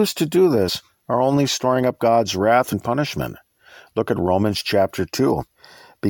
to do this are only storing up God's wrath and punishment. Look at Romans chapter 2.